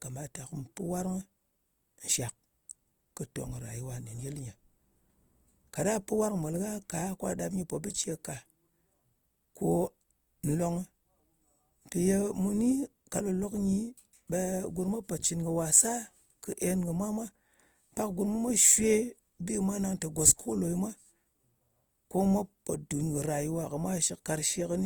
kamata ko mù pɨn warng nshàk kɨ̀ tòng ràyuwa nɗìn yɨl nyɨ. Ka ɗa pi warng mòl gha ka, ka ɗap nyɨ po bɨ ce ka, ko nlongɨ. mpì ye mu ni kà lòk-lòk nyi ɓe gurm mwa pò cɨn kɨ wasa kɨ en kɨ mwa-mwā. Pak gurm mwa shwe bi mwa nang tè goskolo nyɨ mwa, ko mwa pò dùn kɨ̀ rayuwa kɨ mwa shɨk. Karshe kɨni